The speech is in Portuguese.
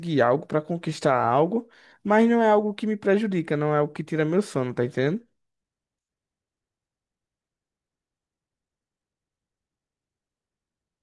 algo, pra conquistar algo, mas não é algo que me prejudica, não é algo que tira meu sono, tá entendendo?